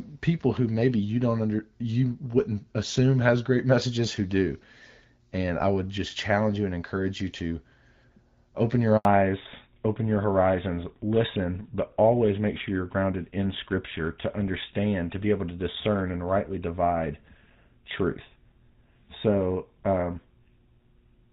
people who maybe you don't under you wouldn't assume has great messages who do. And I would just challenge you and encourage you to open your eyes, open your horizons, listen, but always make sure you're grounded in Scripture to understand, to be able to discern and rightly divide truth. So, um,